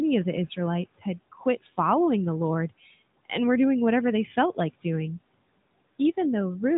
of the Israelites had quit following the Lord and were doing whatever they felt like doing. Even though Ruth